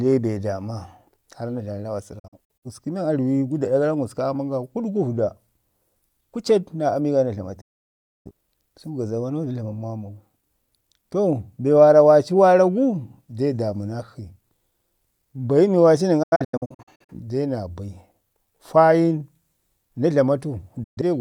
be daama, harr na dlami rawa sərram. Gusku men rəwi gu da ɗa gara men gusku aaman ga kuɗkufda, kucet naa ami ga naa dlama tu su gaja wanau da dlamən maamau. To be waaci waara gu, da daamu nakshi, bayi nən waaci aa dlamau, de naabai. Faayin nda dlama tu daidai